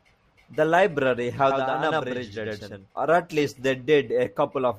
The library have the unabridged edition, or at least they did a couple of